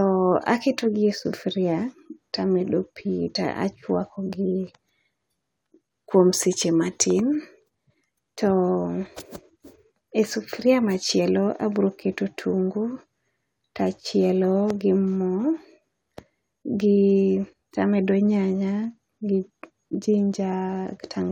aketo gi e sufuria, to amedo pi to achwako gi kuom seche matin, to e sufria machielo abroketo otungu tachielo gi mo. Gi tamedo nyanya gi ginger,